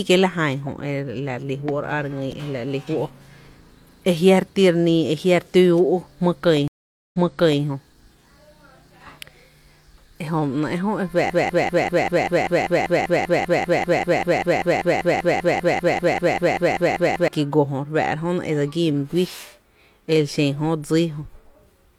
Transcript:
kie’ la jan jö e la re lí fó’ e re a re ngýn e la re lí fó’ e jia’ re ti re nii e re tún úú’ jmýý kÿÿ jöe jöi ba ‘néé’ jö e re ki go jö re fⱥⱥ’ra jö e dse gin my guíi e li xen jöö dsíí jö